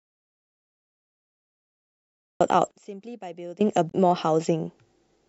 out simply by building a bit more housing